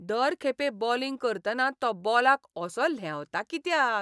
दर खेपे बोलिंग करतना तो बॉलाक असो ल्हेंवता कित्याक?